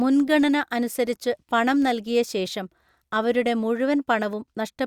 മുൻഗണന അനുസരിച്ചു പണം നൽകിയ ശേഷം, അവരുടെ മുഴുവൻ പണവും